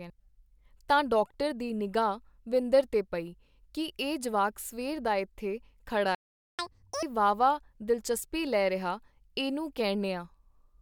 ਤਾਂ ਡਾਕਟਰ ਦੀ ਨਿਗ੍ਹਾ ਵਿੰਦਰ ਤੇ ਪਈ ਕੀ ਇਹ ਜਵਾਕ ਸਵੇਰ ਦਾ ਇੱਥੇ ਖੜਾਏ ਇਹ ਵਾਹਵਾ ਦਿਲਚਸਪੀ ਲੈ ਰਿਹਾ ਇਹਨੂੰ ਕਹਿਣੇਆ.